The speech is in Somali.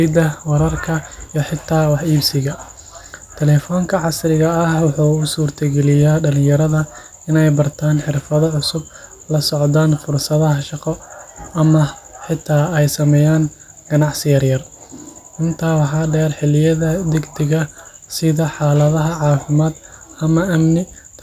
helidda wararka, iyo xitaa ganacsiga kala iibsiga. Taleefannada casriga ah waxay dhalinyarada u suura galiyaan fursado waxbarasho iyo barashada xirfado cusub. Waxa kale oo ay abuurayaan ganacsiyo yaryar oo qofku ku bilaabi karo si fudud. Intaa waxaa dheer, xaaladaha degdega ah ama kuwa amniga,